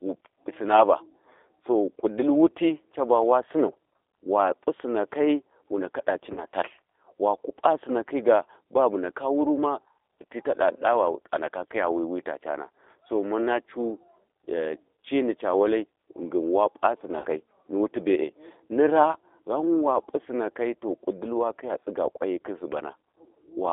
wu Sinna va to kudilli wuti wa cinau wa p’u Sinnakai Wu ndaka da cina talh waku p’a Sinnakhi ga ba bu ndaka wuru ma hifi ta duva a ndaka wu ghi teta cana So muma cu cini ca Sinnakhai ghingi wa p’a Sinakai ni wuti bee ni me ghan wa p’u Sinankai to kuddilli wa kiya tsigga kwayi khin subana wa